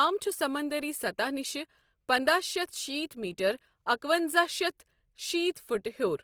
گام چھُ سَمنٛدٕری سطح نِشہٕ پنداہ شیتھ شیت مِیٖٹر اکٮونزہ شیتھ شیت فُٹہٕ ہِیوٚر۔